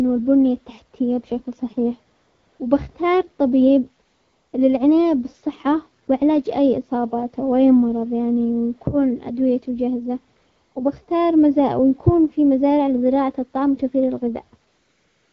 والبنية التحتية بشكل صحيح، وبختار طبيب للعناية بالصحة وعلاج اي اصابات او اي مرض يعني يكون ادويته جاهزة، وبختار- ويكون في مزارع لزراعة الطعم وتوفير الغذاء.